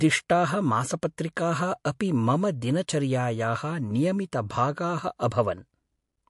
मदिष्टाः मासपत्रिकाः अपि मम दिनचर्यायाः नियमितभागाः अभवन्।